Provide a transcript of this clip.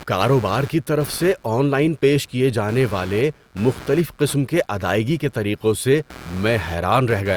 کاروبار کی طرف سے آن لائن پیش کیے جانے والے مختلف قسم کے ادائیگی کے طریقوں سے میں حیران رہ گیا۔